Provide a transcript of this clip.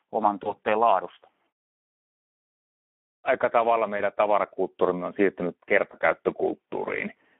oman tuotteen laadusta. Aika tavalla meidän tavarakulttuurimme on siirtynyt kertakäyttökulttuuriin,